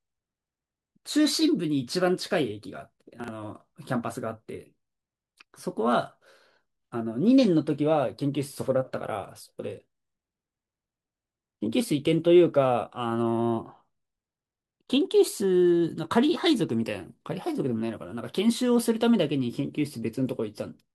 中心部に一番近い駅があって、あの、キャンパスがあって、そこは、あの、2年の時は研究室そこだったから、そこで、研究室移転というか、あの、研究室、な仮配属みたいなの、仮配属でもないのかな、なんか研修をするためだけに研究室別のとこ行ったんだ